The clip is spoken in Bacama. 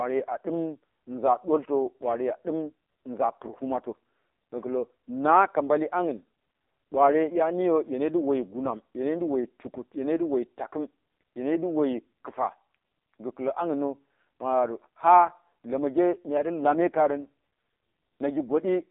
ɓwaare a de nza dəltə bwaare a dɨm nza purəhum tə gəkɨlə na ka mbali aunga ɓwaare ya niyə hyene dɨ wayi gunam hye ne dɨ wəye tukut hyene dɨ wəye takɨm hye tukut hyene dɨ wəye takɨm hye ne dɨ wəyi kifa gəkilə aungnə ha ləməgə mya dɨ lamai karən nagigəɗi